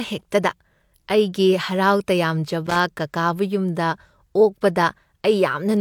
ꯑꯃꯍꯦꯛꯇꯗ ꯑꯩꯒꯤ ꯍꯔꯥꯎ ꯇꯌꯥꯝꯖꯕ ꯀꯥꯀꯥꯕꯨ ꯌꯨꯝꯗ ꯑꯣꯛꯄꯗ ꯑꯩ ꯌꯥꯝꯅ